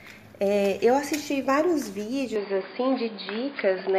É, eu assisti vários vídeos, assim, de dicas,